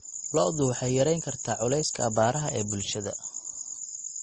Lo'du waxay yarayn kartaa culayska abaaraha ee bulshada.